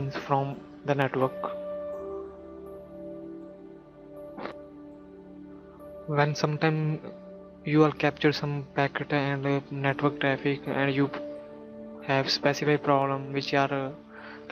from the network when sometime you will capture some packet and uh, network traffic and you have specified problem which are uh,